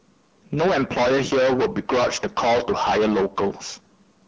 no employer here would begrudge the call to hire locals